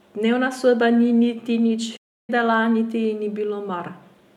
Dnevna soba ni niti nič vedela niti ji ni bilo mar.